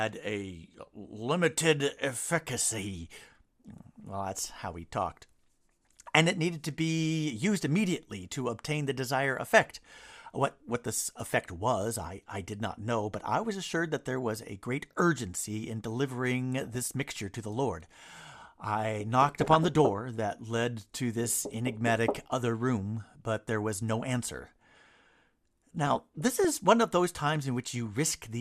had a limited efficacy. Well, that's how he talked. And it needed to be used immediately to obtain the desired effect. What, what this effect was, I, I did not know, but I was assured that there was a great urgency in delivering this mixture to the Lord. I knocked upon the door that led to this enigmatic other room, but there was no answer. Now, this is one of those times in which you risk the